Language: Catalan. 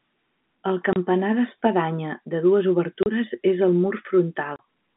El campanar d'espadanya de dues obertures és al mur frontal.